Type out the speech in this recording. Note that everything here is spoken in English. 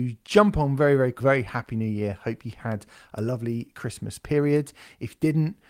jump on very, very very happy new year. Hope you had a lovely Christmas period. If didn't,